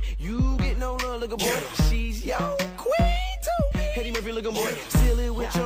You get no love looking boy. She's yo. Eddie Murphy looking boy. Still it with your